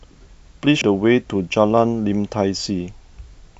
please the way to Jalan Lim Tai See